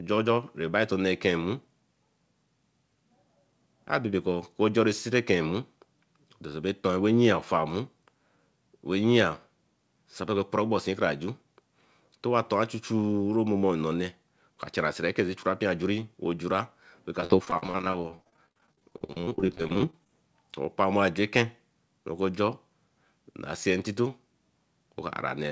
jojo eken nmu abebekor equa serieken nmu ton rayeen ofar nmu wey yea setosoporugbosin era ju towa towa achuchue romomo oka chara seenyeke ka pee mpee ajuri wojurah okaturofar nmu repunfe nmu opa wen gienke okojor aseen intito okaranee